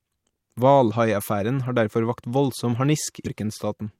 Hvalhaiaffæren har derfor vakt voldsom harnisk ørkenstaten.